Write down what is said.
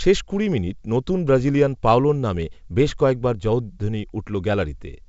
শেষ কুড়ি মিনিট, নতুন ব্রাজিলিয়ান পাওলোর নামে, বেশ কয়েকবার জয়ধ্বনি উঠল গ্যালারিতে